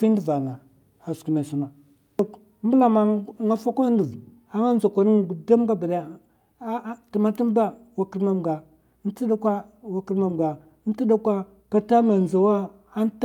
fi nduv a skwi man ye suna mbela man nga fokon ndu anga ndzokon nga gudam gaba ɓaya, tema tem ba wa kirmamga ntema tem ba wa kirmamga kata nga ndzau